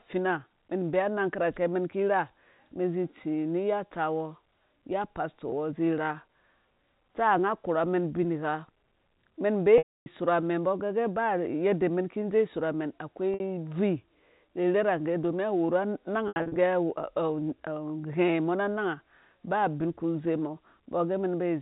fina umɛn inbee anang akirakɛ umɛn ki irha umɛn izi itsi ni iya utsa wɔɔ iya upasto wɔɔ izi irha utsa ha unga akora mɛn ubingha umɛn ibee isurh amɛ umbo agɔ gɛ ba yende umɛn ki indze isurh amɛ akoi ibvi irhɛrhɛangge domin uwura ananga gɛ awu ughɛi mɔ na ananga ba ubin kuze mɔ umbɔ gɛ umɛn